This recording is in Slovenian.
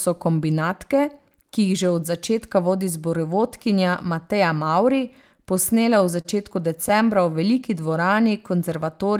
so kombinatke, ki jih že od začetka vodi zborovodkinja Mateja Mavri, posnele v začetku decembra v veliki dvorani Konservatorija